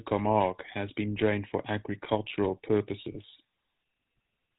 Camargue has been drained for agricultural purposes.